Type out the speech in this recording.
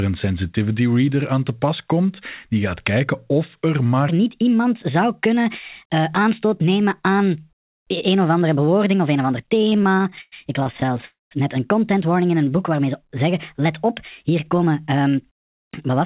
er een sensitivity reader aan te pas komt. Die gaat kijken of er maar niet iemand zou kunnen eh, aanstoot nemen aan e-, een of andere bewoording of een of ander thema. Ik las zelfs net een content warning in een boek waarmee ze zeggen: let op, hier komen. Ehm, wat was het? Eh, eh,